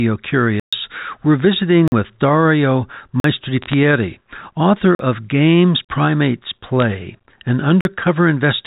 Curious, we're visiting with Dario Maestripieri, author of Games Primates Play, an undercover